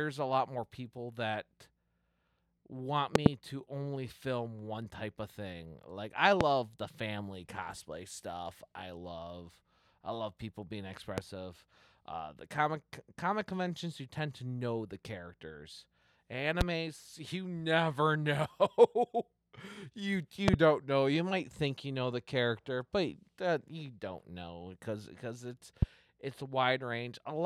a lot more people that want me to only film one type of thing. Like I love the family cosplay stuff. I love I love people being expressive. Uh, the comic comic conventions, you tend to know the characters. Animes, you never know. you you don't know. You might think you know the character, but uh, you don't know because because it's it's a wide range. A